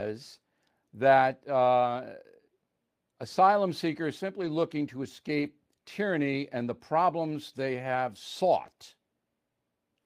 says that uh, asylum seekers simply looking to escape tyranny and the problems they have sought.